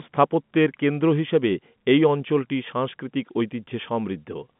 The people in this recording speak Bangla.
স্থাপত্যের কেন্দ্র হিসাবে, এই অঞ্চলটি সাংস্কৃতিক ঐতিহ্যে সমৃদ্ধ।